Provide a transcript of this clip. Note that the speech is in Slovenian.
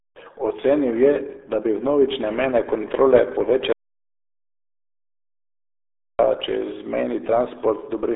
Ocenil je, da bi vnovične mejne kontrole povečale za čezmejni transport dobrin.